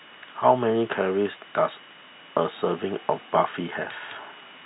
how many calories does a serving of Barfi have